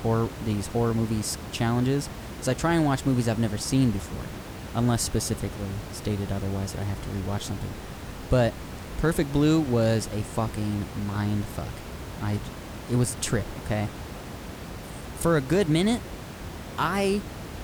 horror these horror movies challenges is I try and watch movies I've never seen before, unless specifically stated otherwise that I have to rewatch something. But Perfect Blue was a fucking mind fuck. I it was a trip, okay? For a good minute, I